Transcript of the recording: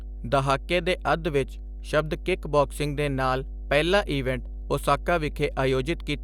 ਦਹਾਕੇ ਦੇ ਅੱਧ ਵਿੱਚ, ਸ਼ਬਦ ਕਿੱਕ ਬਾਕਸਿੰਗ ਦੇ ਨਾਲ ਪਹਿਲਾ ਈਵੈਂਟ ਓਸਾਕਾ ਵਿਖੇ ਆਯੋਜਿਤ ਕੀਤਾ